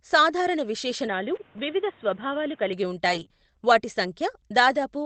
సాధారణ విశేషణాలు వివిధ స్వభావాలు కలిగి ఉంటాయి, వాటి సంఖ్య దాదాపు